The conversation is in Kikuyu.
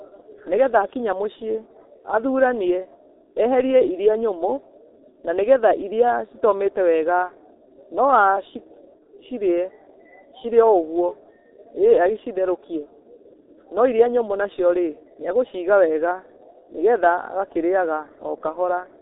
nĩgetha akinya mũciĩ athuranie eherie iria nyũmũ na nĩgetha iria citomĩte wega no acirie cirĩ o ũguo, ĩĩ agĩcitherũkie, no iria nyũmũ nacio rĩ no acige wega nĩgetha agakĩrĩaga o kahora